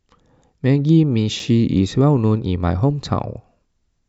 Mugi Meshi is well known in my hometown